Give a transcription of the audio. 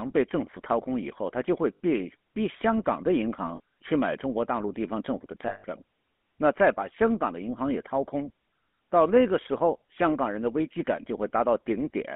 被政府掏空以后，他就会逼逼香港的银行去买中国大陆地方政府的债券，那再把香港的银行也掏空，到那个时候，香港人的危机感就会达到顶点。